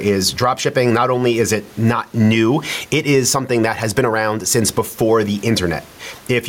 is drop shipping. not only is it not new, it is something that has been around since before the internet. If